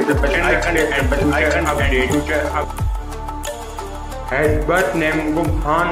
YouTube channel, press the bell icon and future updates. His birth name Gökhan